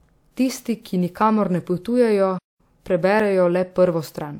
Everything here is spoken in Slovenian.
Tisti, ki nikamor ne potujejo, preberejo le prvo stran.